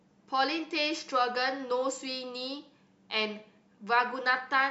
Paulin Tay Straughan Low Siew Nghee and Ragunathar